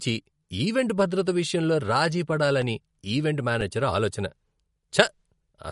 Event భద్రత విషయంలో రాజీ పడాలని ఈవెంట్ మేనేజర్ ఆలోచన, చ్చ!